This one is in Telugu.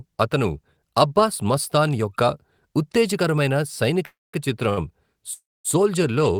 అతను అబ్బాస్ ముస్తాన్ యొక్క ఉత్తేజకరమైన సైనిక చిత్రం సోల్జర్‌లో